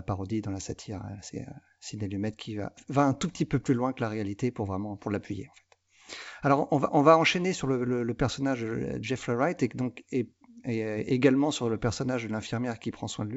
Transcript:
parodie, dans la satire. Euh, c'est euh, Lumet qui va, va un tout petit peu plus loin que la réalité pour vraiment pour l'appuyer en fait. Alors on va, on va enchaîner sur le, le, personnage Jeffrey Wright et donc et et euh, également sur le personnage de l'infirmière qui prend soin de lui,